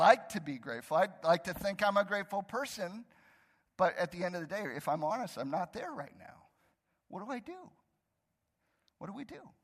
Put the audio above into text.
like to be grateful. I'd like to think I'm a grateful person. But at the end of the day, if I'm honest, I'm not there right now. What do I do? What do we do?